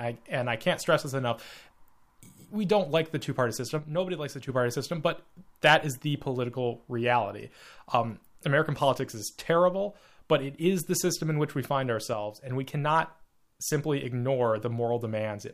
I and I can't stress this enough we don't like the two party system. Nobody likes the two party system, but that is the political reality. Um, American politics is terrible, but it is the system in which we find ourselves, and we cannot simply ignore the moral demands it